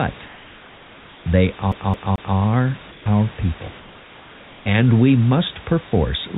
But they are our people, and we must perforce